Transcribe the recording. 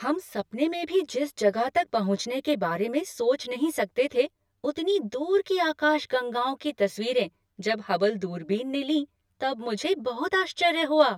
हम सपने में भी जिस जगह तक पहुँचने के बारे में सोच नहीं सकते थे उतनी दूर की आकाशगंगाओं की तस्वीरें जब हबल दूरबीन ने ली तब मुझे बहुत आश्चर्य हुआ।